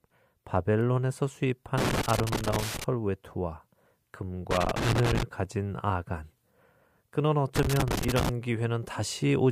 바벨론에서 수입한 아름다운 털 외투와 금과 은을 가진 아간. 그는 어쩌면 이런 기회는 다시